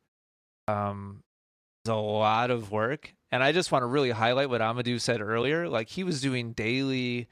um, a lot of work, and I just want to really highlight what Amadou said earlier. Like he was doing daily